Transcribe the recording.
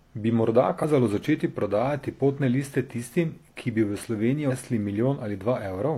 Bi morda kazalo začeti prodajati potne liste tistim, ki bi v Slovenijo prinesli milijon ali dva evrov?